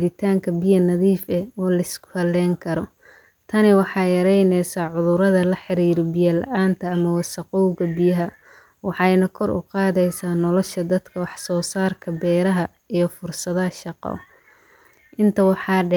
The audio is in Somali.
helitaanka biya nadiif ah oo la isku kalleyn karo. Tani waxaa yaraynaysa cudurada la xiriir biyaa la'aanta ama saqooga biyaha. Waxayna kor u qaadaysa nolosha dadka, wax soo saarka beeraha iyo fursada shaqo. Inta waxaa